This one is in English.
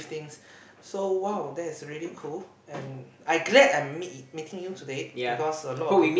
things so !wow! that's really cool and I glad I'm meet meeting you today because a lot of